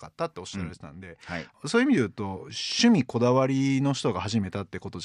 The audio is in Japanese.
かったっておっしゃられてたんで、はい、そういう意味で言うと趣味こだわりの人が始めたってことじ